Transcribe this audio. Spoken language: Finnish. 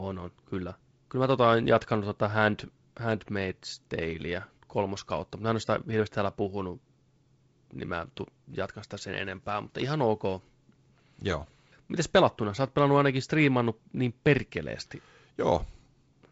on, on, kyllä. Kyllä mä tota, jatkanut tota Hand, Handmaid's Taleä kolmoskautta, mutta en sitä hirveästi täällä puhunut, niin mä jatkan sitä sen enempää, mutta ihan ok. Joo. Mites pelattuna? Sä oot pelannut ainakin striimannut niin perkeleesti. Joo,